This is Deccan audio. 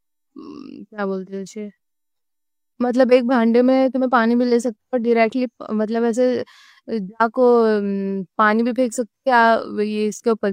مطلب ایک بھانڈے میں تمہیں پانی بھی لے سکتے ہیں۔ ڈائریکٹلی مطلب ایسے کھڑکیاں پہ پانی بھی پھیک سکتے ہیں،